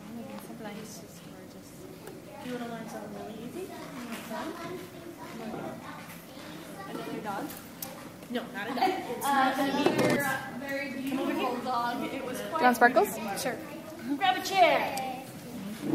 Do you want to learn something really easy? Mm-hmm. Another dog? No, not a dog. Uh, it's uh, not another very beautiful dog. It was quite Do you want sparkles? Sure. Grab a chair